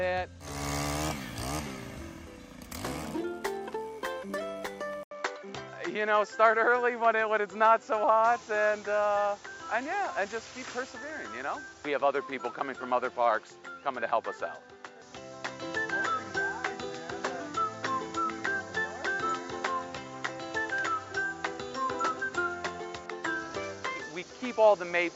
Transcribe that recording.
that. You know, start early when, it, when it's not so hot and, uh, and yeah, and just keep persevering, you know? We have other people coming from other parks coming to help us out. we keep all the maples,